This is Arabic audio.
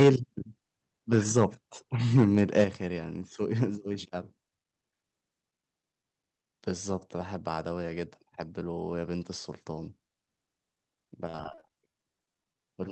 مايل بالظبط من الاخر يعني ذوقي ذوقي شعبي بالظبط بحب عدوية جدا بحب له يا بنت السلطان ب-